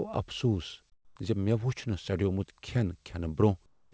گوٚو افسوس زِ مےٚ وٕچھ نہٕ سڑیومت کھین کھینہٕ برۄنہہ